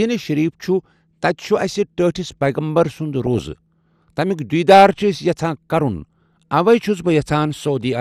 مدیٖنہ شریٖف چھُ تتہِ چھُ اسہِ ٹٲٹھس پیغمبر سُنٛد روزہ ۔ تَمیُٚک دیٖدار چھ أسۍ یژھان کرُن اوے چھُس بہٕ یَژھان سعوٗدی